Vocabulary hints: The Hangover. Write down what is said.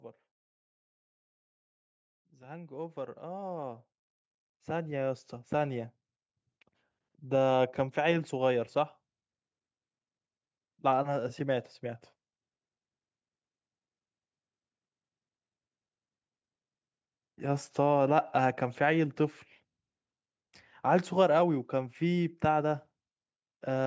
ذا هانج اوفر اه ثانية يا اسطى ثانية ده كان في عيل صغير صح لا انا سمعت سمعت يا اسطى لا كان في عيل طفل عيل صغير قوي وكان في بتاع ده آه